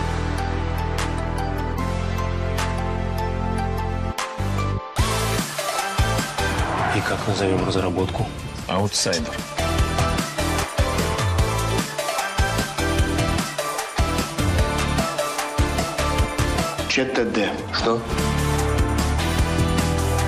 И как назовем разработку? Аутсайдер. ЧТД. Что?